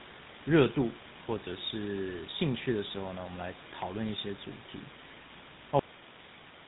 热度或者是兴趣的时候呢，我们来讨论一些主题。那我在